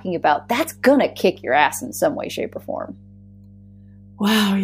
about, that's going to kick your ass in some way, shape, or form. Wow.